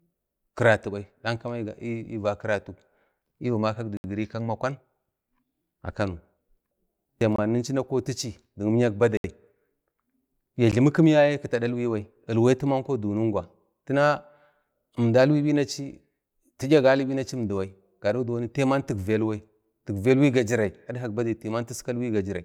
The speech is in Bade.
karatu bai ni ba karatu ni vamak digiri kak makwan a Kano timan nunchu na kotachi dik imyak badai ya jlimikim yaye kitada ilwai bai atu yau dunungwa tina əmdi alwai bai ti'yi agali bai achi əmdi bai gado diwoni taiba tikva ilwai takvelwai ga jirai timan tiskalwai ga jirai